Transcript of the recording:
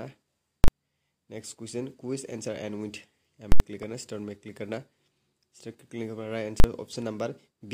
next question quiz answer and विंट हमें click करना stone में क्लिक करना select click right answer option number B